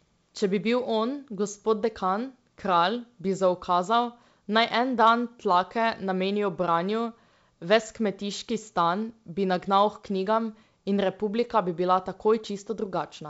Če bi bil on, gospod dekan, kralj, bi zaukazal, naj en dan tlake namenijo branju, ves kmetiški stan bi nagnal h knjigam in Republika bi bila takoj čisto drugačna.